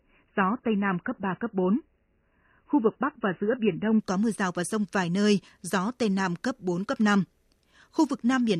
gió Tây Nam cấp 3, cấp 4. Khu vực Bắc và giữa Biển Đông có mưa rào và rông vài nơi, gió Tây Nam cấp 4, cấp 5. Khu vực Nam Biển